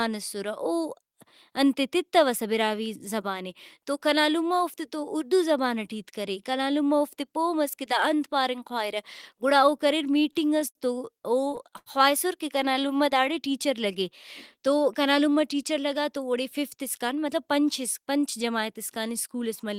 اسرہ۔ او انتے تتوسہ براہوئی زبان اے تو کنا لمہ اوفتے تو اردو زبان ٹی ہیت کرے کنا لمہ اوفتے پہہ مس کہ دا انت پارنگ خواہرہ گڑا او کریر میٹنگ ئس تو او خواہسر کہ کنا لمہ داڑے ٹیچر لگے۔ تو کنا لمہ ٹیچر لگا تو اوڑے ففت اسکان مطلب پنچ اسک پنچ جماعت اسکان اسکول ئس